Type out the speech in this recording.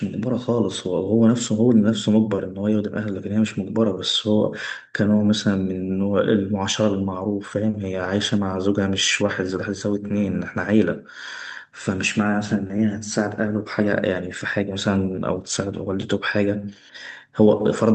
مجبرة خالص هو هو نفسه هو اللي نفسه مجبر إن هو يخدم أهله لكن هي مش مجبرة بس هو كان هو مثلا من نوع المعاشرة بالمعروف فاهم هي عايشة مع زوجها مش واحد زائد واحد يساوي اتنين احنا عيلة فمش معنى مثلا إن هي هتساعد أهله بحاجة يعني في حاجة مثلا أو تساعد والدته بحاجة هو فرض